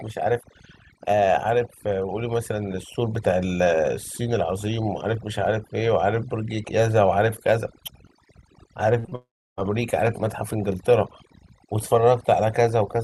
مش عارف آه عارف آه، وقولي مثلا السور بتاع ال- الصين العظيم وعارف مش عارف ايه وعارف برج كذا وعارف كذا عارف امريكا عارف متحف في انجلترا واتفرجت على كذا وكذا